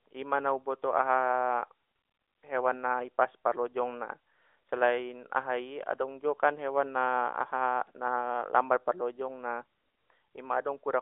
Ima na u boto hewan na i pas parlojong na selain aha i adong juo kan hewan na aha na lambat parlojong na, ima adong kura